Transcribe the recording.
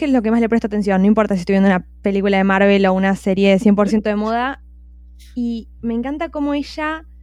que es lo que más le presta atención, no importa si estoy viendo una película de Marvel o una serie de 100% de moda, y me encanta cómo ella